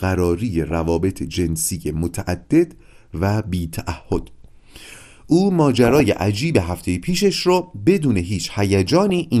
برقراری روابط جنسی متعدد و بیتعهد او ماجرای عجیب هفته پیشش رو بدون هیچ هیجانی